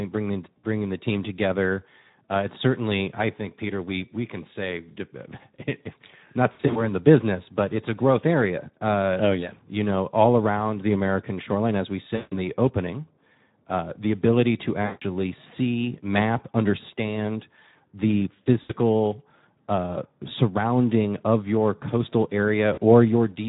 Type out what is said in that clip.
bringing bringing the team together. Uh, it's certainly, I think, Peter, we we can say, not to say we're in the business, but it's a growth area. Uh, oh yeah, you know, all around the American shoreline, as we said the opening, uh, the ability to actually see, map, understand the physical uh, surrounding of your coastal area or your deep